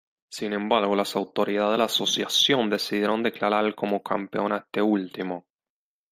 Sin embargo, las autoridades de la asociación decidieron declarar como campeón a este último.